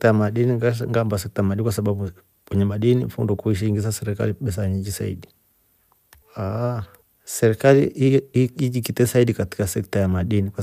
ya madini. ngasha ngaamba sekta ya madini kwasababu le kwenye madini ni fo kweshiingisa serikali besa nyiingi saidi aaaaah serikali ye jikita saidi katika sekta ya madini kwa